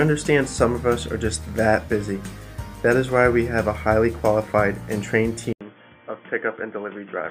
understand some of us are just that busy that is why we have a highly qualified and trained team of pickup and delivery drivers.